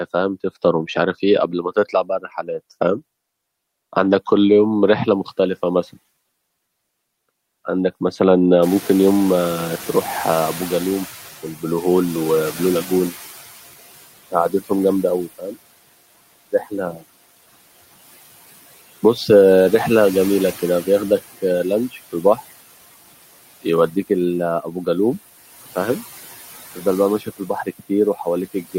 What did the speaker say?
فاهم تفطر ومش عارف ايه قبل ما تطلع بقى الرحلات فاهم عندك كل يوم رحلة مختلفة مثلا عندك مثلا ممكن يوم آه، تروح آه، أبو جالوم والبلو هول وبلو لاجون قعدتهم جامدة أوي فاهم رحلة بص آه، رحلة جميلة كده بياخدك آه، لانش في البحر يوديك ال- آه، أبو جالوم فاهم تفضل بقى ماشي في البحر كتير وحواليك